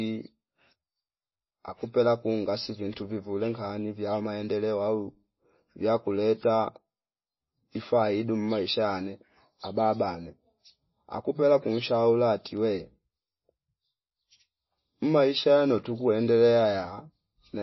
akupela kungasi vintu vivu lenga vya maendeleo au vya kuleta ifaidu mmaisha ane ababane akupela kumu shaula atiwe mmaisha ano tukuendelea ya